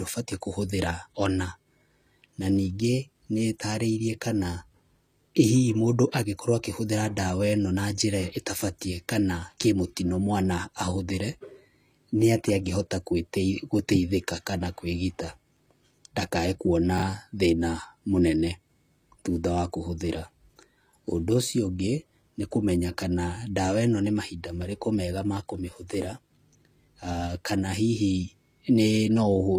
ndũbatiĩ kũhũthĩra ona. Na ningĩ, nĩĩtarĩirie kana ĩ hihi mũndũ angĩkorwo akĩhũthĩra ndawa ĩno na njĩra ĩtabatiĩ kana kĩmũtino mwana ahũthĩre, nĩ atĩa agĩhota gũteithĩka kana kwĩgita ndakae kuona thĩna mũnene thutha wa kũhũthĩra. Ũndũ ũcio ũngĩ, nĩ kũmenya kana ndawa ĩno nĩ mahinda marĩkũ mega makũmĩhũthĩra, kana hihi nĩ no